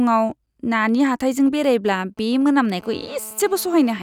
नानि हाथाइजों बेरायब्ला बे मोनामनायखौ एसेबो सहायनो